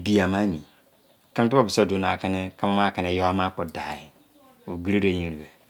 ebi ama emi tane tubo hana ke yoi dein